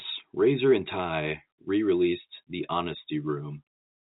Razor and Tie re-released "The Honesty Room".